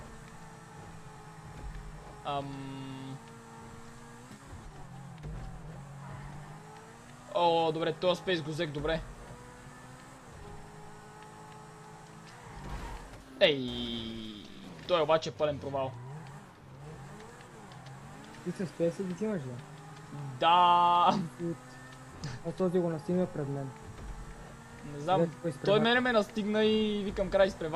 Um. О, добре, този спейс го взех, добре. Ей, той обаче е пълен провал. Ти се спейс да ги взимаш ли? Да. А този го настигна пред мен. Не знам, той мене ме настигна и викам край изпреварим,